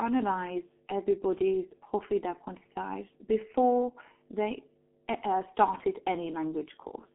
analyze everybody's profil d'apprentissage before they eh, uh, started any language course.